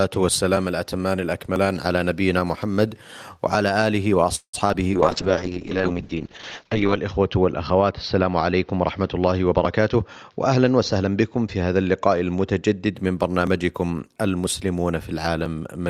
والسلام الأتمان الأكملان على نبينا محمد وعلى آله وأصحابه وأتباعه إلى يوم الدين أيها الإخوة والأخوات السلام عليكم ورحمة الله وبركاته وأهلا وسهلا بكم في هذا اللقاء المتجدد من برنامجكم المسلمون في العالم